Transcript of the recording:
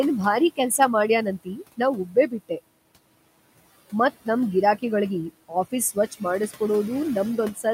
N ಭಾರೀ ಕೆಲ್ಸಾ ಮಾಡ್ಯನಂತಿ ನಾ ಉಬ್ಬೇಬಿಟ್ಟೆ, ಮತ್‌ ನಮ್ ಗಿರಾಕಿಗೊಳಿಗಿ ಆಫೀಸ್‌ ಸ್ವಚ್ಛ್‌ ಮಾಡಸ್ಕೊಡದೂ ನಮ್ದೊಂದ್‌